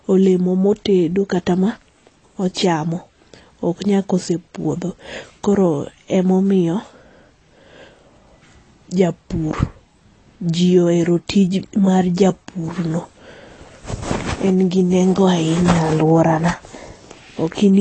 Olemo motedo kata ma ochamo ok nyal koso e puodho, koro ema omiyo japur, ji ohero tij mar japurno ,en gi nengo ahinya e alworana . Ok